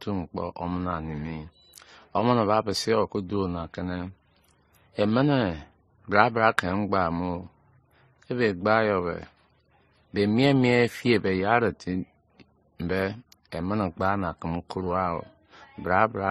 mọ kpọ womini a nemi yi. Womini ba bisi yo ki duo na kini, “emini bra bra ke mọ gba mo. Ebe gba yo be, bẹ mien-mien efiye be, ye ari timi be, emini gbani aki mu koroghao. Bra bra